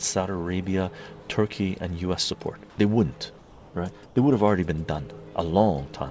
Saudi Arabia Turkey and US support they wouldn't right they would have already been done a long time